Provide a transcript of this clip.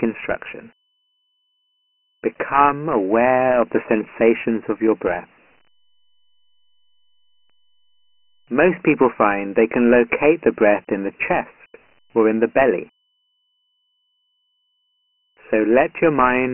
instruction. Become aware of the sensations of your breath. Most people find they can locate the breath in the chest or in the belly. So let your mind